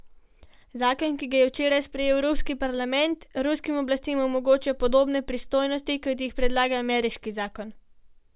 Zakon, ki ga je včeraj sprejel ruski parlament, ruskim oblastem omogoča podobne pristojnosti, kot jih predlaga ameriški zakon.